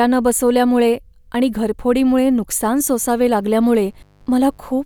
न बसवल्यामुळे आणि घरफोडीमुळे नुकसान सोसावे लागल्यामुळे मला खूप